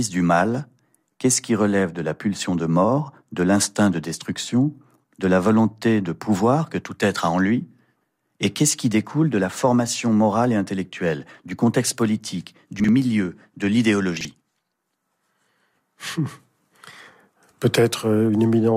du mal, qu'est-ce qui relève de la pulsion de mort, de l'instinct de destruction, de la volonté de pouvoir que tout être a en lui, et qu'est-ce qui découle de la formation morale et intellectuelle, du contexte politique, du milieu, de l'idéologie Peut-être euh, une éminence